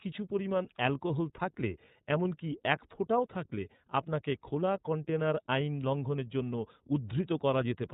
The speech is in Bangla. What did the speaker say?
কিছু পরিমাণ অ্যালকোহল থাকলে, এমনকি এক ফোঁটাও থাকলে, আপনাকে খোলা কন্টেনার আইন লঙ্ঘনের জন্য উদ্ধৃত করা যেতে